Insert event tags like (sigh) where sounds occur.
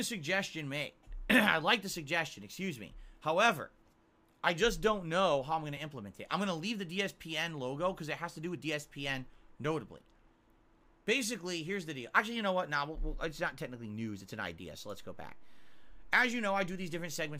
suggestion made (clears throat) I like the suggestion, excuse me. However, I just don't know how I'm going to implement it. I'm going to leave the DSPN logo because it has to do with DSPN notably. Basically, here's the deal. Actually, you know what? Now, nah, it's not technically news. It's an idea, so let's go back. As you know, I do these different segments